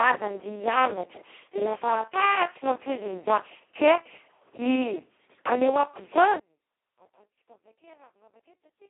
zaza andy hiagnatra de lasa tara tsy nampoizina zah ke i anehoako zany tsika